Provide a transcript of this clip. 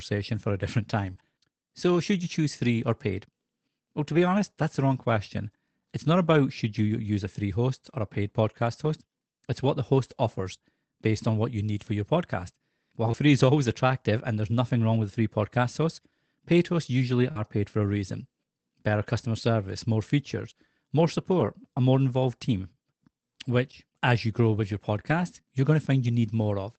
conversation for a different time. So, should you choose free or paid? Well, to be honest, that's the wrong question. It's not about should you use a free host or a paid podcast host. It's what the host offers based on what you need for your podcast. While free is always attractive and there's nothing wrong with free podcast hosts, paid hosts usually are paid for a reason. Better customer service, more features, more support, a more involved team, which, as you grow with your podcast, you're going to find you need more of.